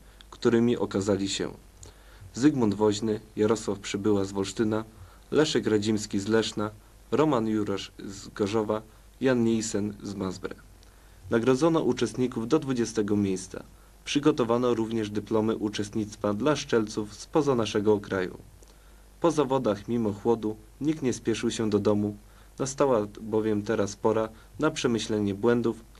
którymi okazali się Zygmunt Woźny, Jarosław Przybyła z Wolsztyna, Leszek Radzimski z Leszna, Roman Jurosz z Gorzowa, Jan Nielsen z Mazbre. Nagrodzono uczestników do 20 miejsca. Przygotowano również dyplomy uczestnictwa dla szczelców spoza naszego kraju. Po zawodach, mimo chłodu, nikt nie spieszył się do domu. Nastała bowiem teraz pora na przemyślenie błędów